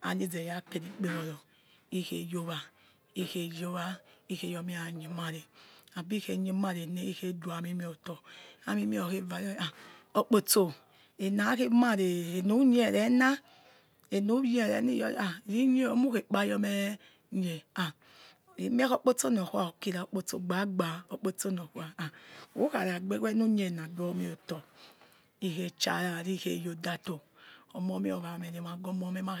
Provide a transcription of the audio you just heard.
Anizeya keri kpeghoro ikheyowa ikheyowa ikhayor mera yemare abi khe yenemare ne ikhedu amimeoto amimiokhe vare o ha okpotso enakhe mare enarunie erena rineo ri yor ha rineo emukhe paormanie ha he mie okpotso nokhuw rukira okpotso gbagba okpotono khaa ha who khara gbe o wenu niena duo mieotor ikhechiaraee ikhe yor dator omomeh owamera magi omomoh mekhare